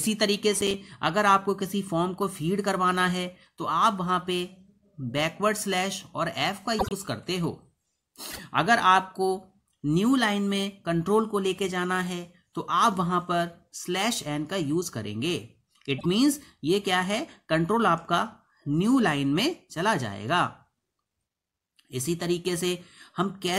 इसी तरीके से अगर आपको किसी फॉर्म को फीड करवाना है तो आप वहाँ पे बैकवर्ड स्लैश और एफ का यूज़ करते हो अगर आपको न्यू लाइन में कंट्रोल को लेके जाना है तो आप वहाँ पर स्लैश एन का यूज़ करेंगे इट मीन्स ये क्या है कंट्रोल आपका न्यू लाइन में चला जाएगा इसी तरीके से हम